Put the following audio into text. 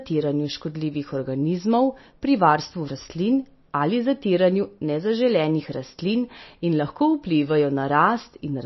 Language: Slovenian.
zatiranju škodljivih organizmov pri varstvu rastlin ali zatiranju nezaželenih rastlin in lahko vplivajo na rast in